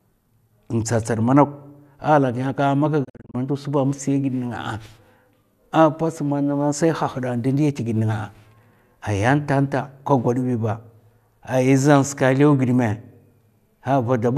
in tsatsad manok, a halaki man ka gadan ma ghida ndus ba a mtsina gid nènga a pats man sai hahad an da ndiya tv nènga. aya tant'ta, ka kwad bi ba ai zan ska a lèw gid mè? Vada